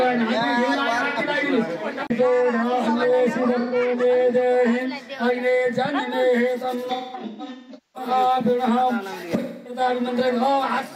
त्यही भएन अहिले जानिने हे तन्मा हुनम तन्महा पुनः पुष्प देवता हात